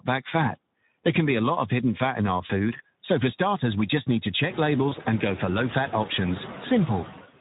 back fat there can be a lot of hidden fat in our food, so for starters, we just need to check labels and go for low fat options. Simple.